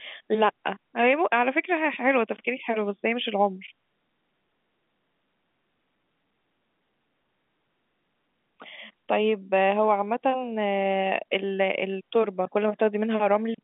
لا هي مو- على فكرة هي حلوة تفكيرك حلو بس هي مش العمر طيب آه، هو عامة آه، ال- التربة كل ما بتاخدي منها رمل